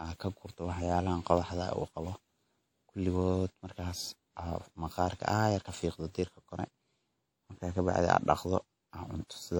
aad ka gurto waxyaalaha qodaxda ah u qawo oo dhan. Markaas si tartiib ah ayaad ka fiiqaysaa maqarka. Markaas ka bacdii aad dhaqdo, kadibna aad cunto. Saas